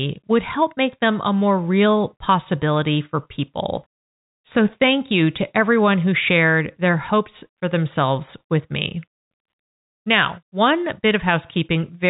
would help make them a more real possibility for people. So thank you to everyone who shared their hopes for themselves with me. Now, one bit of housekeeping